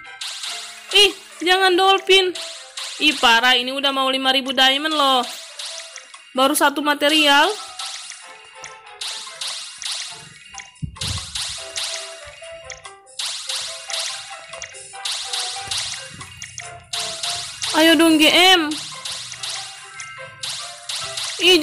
Ih, Jangan dolphin. Ih, parah. Ini udah mau 5000 diamond loh. Baru satu material. Ayo dong GM. Ih,